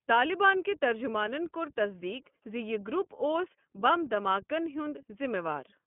طالبانٕکۍ ترجمانن کوٚر تصدیٖق ز یہ گروپ اوس بم دھماکن ہنٛد ذمہٕ وار۔